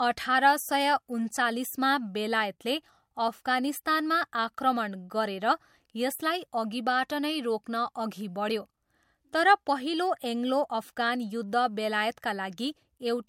अठार सय उन्चालिसमा, बेलायतले अफगानिस्तानमा आक्रमण गरेर यसलाई अघिबाट नै रोक्न अघि बढ्यो, तर पहिलो एङ्ग्लो अफगान युद्ध बेलायतका लागि एउटा